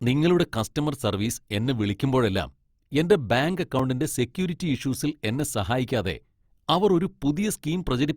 നിങ്ങളുടെ customer service എന്നെ വിളിക്കുമ്പോഴെല്ലാം, എന്റെ ബാങ്ക് അക്കൗണ്ടിന്റെ സെക്യൂരിറ്റി ഇഷ്യൂസിൽ എന്നെ സഹായിക്കാതെ അവർ ഒരു പുതിയ സ്കീം പ്രചരിപ്പിക്കാൻ